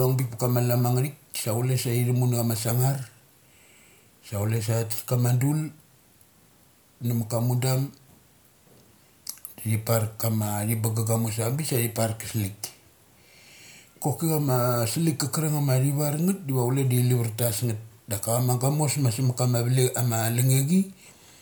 avang bik pa kama lum angathk. Sa chule sa thi thumu na cha ma sungar, sa chule sa tha tat kama dul na maka mudam, da thi par kama thi bung ga gamos avang bik sa tha par ka slik. Koki chama salik ka karang mathi var ngeth deva chule da thi lavar ta tes ngeth daka chama gamos ma savat nama vale ama lungnge chi